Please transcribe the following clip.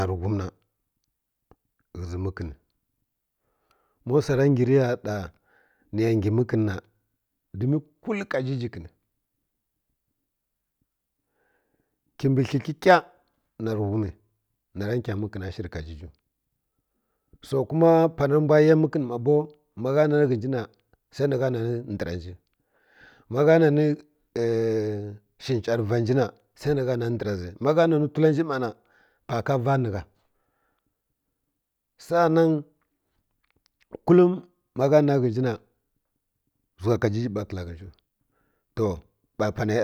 rǝ ghum na ghǝzi mǝkǝnǝ ma wsara ngi riya ɗa niya ngi mǝkǝn na dom kwul kajiji kǝni kimbǝ kla rǝ ghum nara nkyangyi mǝkǝnashi rǝ kajiju so kuma panarǝ mbwa ya mǝkǝnǝ ma bo magha nani ghǝnji na sai nǝgha naǝ ndǝra nji ma gha nanǝ́ shincha rǝva nji na sai nǝgha nanǝ́ ndǝra zǝ magha naǝ wtula nji ˈmana pa ka va nǝgha saanan kulum magha nanǝ ghinji na wzugha kajiji ɓa na kǝla ghǝnju to ɓa panai